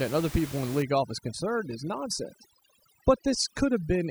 and other people in the league office concerned is nonsense. But this could have been